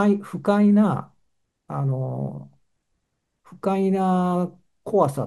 快、不快な、あの、不快な怖さ